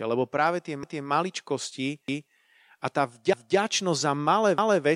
Lebo práve tie maličkosti a tá vďačnosť za malé